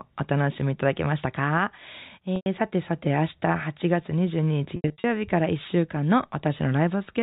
お楽しみいただけましたか、えー、さてさて、明日8月22日月曜日から1週間の私のライブスケ